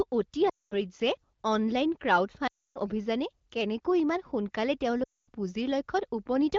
অতি আচৰিত যে অনলাইন ক্ৰাউডফাণ্ডিং অভিযানে কেনেকৈ ইমান সোনকালে তেওঁলোকক পুঁজিৰ লক্ষ্যত উপনীত